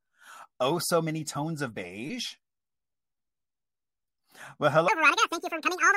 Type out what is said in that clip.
oh so many tones of beige well, hello, Veronica. Thank you for coming all the